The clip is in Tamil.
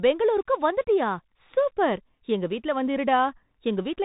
பெங்களூருக்கு வந்துட்டியா? சூப்பர். எங்க வீட்ல வந்து இருடா... எங்க வீட்ல